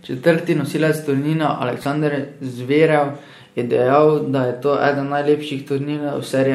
Četrti nosilec turnirja Aleksander Zverev, je dejal, da je to eden najlepših turnirjev serije